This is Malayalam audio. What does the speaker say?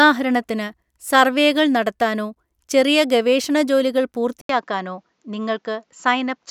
ഉദാഹരണത്തിന്, സർവേകൾ നടത്താനോ ചെറിയ ഗവേഷണ ജോലികൾ പൂർത്തിയാക്കാനോ നിങ്ങൾക്ക് സൈൻ അപ്പ്